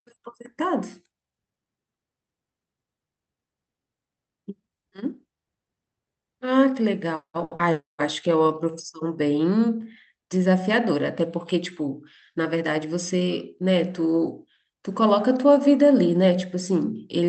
for contratado. Ah, que legal. Ah, eu acho que é uma profissão bem desafiadora, até porque, tipo, na verdade você, né, tu, tu coloca a tua vida ali, né? Tipo assim, ele